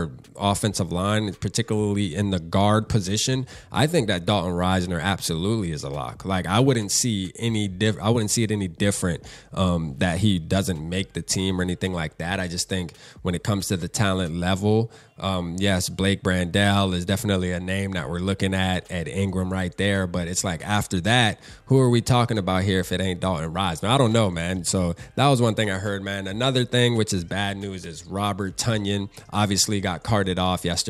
offensive line, particularly in the guard position, I think that Dalton Risner absolutely is a lock. Like I wouldn't see any diff- I wouldn't see it any different um, that he doesn't make the team or anything like that. I just think when it comes to the talent level, um, yes, Blake Brandel is definitely a name that we're looking at at Ingram right there. But it's like after that, who are we talking about here if it ain't Dalton Risner? I don't know, man. So that was one thing I heard, man. Another thing, which is bad news, is Robert Tonyan obviously got carted off